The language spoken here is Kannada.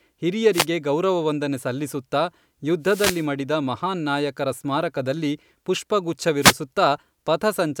ಹಿರಿಯರಿಗೆ ಗೌರವವಂದನೆ ಸಲ್ಲಿಸುತ್ತಾ ಯುದ್ಧದಲ್ಲಿ ಮಡಿದ ಮಹಾನ್ ನಾಯಕರ ಸ್ಮಾರಕದಲ್ಲಿ ಪುಷ್ಪಗುಚ್ಛವಿರಿಸುತ್ತಾ ಪಥಸಂಚಲನ